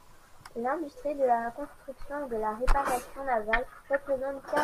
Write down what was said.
L’industrie de la construction et de la réparation navales représente